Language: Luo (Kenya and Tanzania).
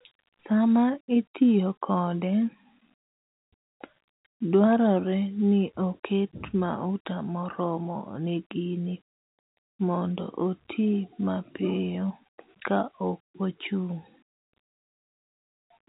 Sama itiyo kode dwarore ni oket mauta moromo ne gini mondo oti mapiyo ka ok ochung'.